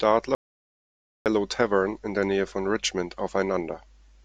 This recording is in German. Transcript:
Südstaatler Yellow Tavern, in der Nähe von Richmond, aufeinander.